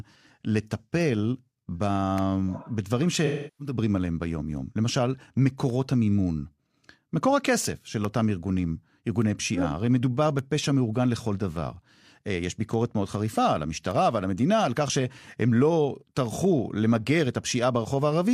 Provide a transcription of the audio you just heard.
לטפל ב... בדברים שאנחנו מדברים עליהם ביום-יום. למשל, מקורות המימון. מקור הכסף של אותם ארגונים. ארגוני פשיעה. כן. הרי מדובר בפשע מאורגן לכל דבר. אה, יש ביקורת מאוד חריפה על המשטרה ועל המדינה, על כך שהם לא טרחו למגר את הפשיעה ברחוב הערבי,